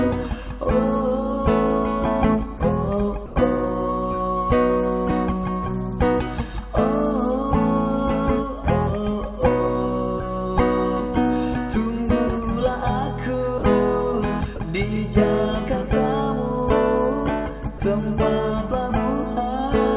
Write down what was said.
tempat Labuhan